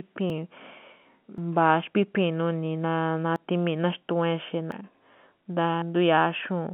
xpípii̱n, mba̱a̱ xpípii̱n nuni̱i̱ natimii̱ ná xtuun exe̱, nduya̱a̱ xu̱únꞌ.